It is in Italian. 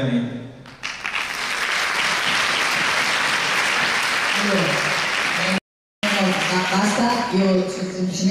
veramente. Allora, basta, io semplicemente